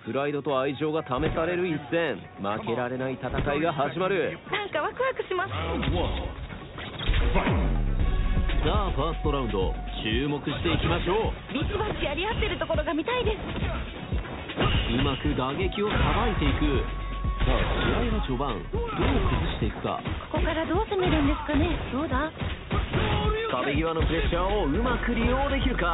プライドと愛情が試される一戦負けられない戦いが始まるなんかワクワクしますさあファーストラウンド注目していきましょうビシバシやり合ってるところが見たいですうまく打撃をさばいていくさあ試合は序盤どう崩していくかここからどう攻めるんですかねどうだ壁際のプレッシャーをうまく利用できるか